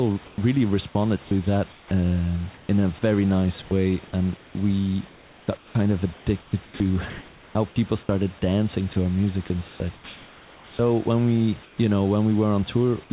really responded to that um, in a very nice way. And we got kind of addicted to how people started dancing to our music and such. So when we, you know, when we were on tour,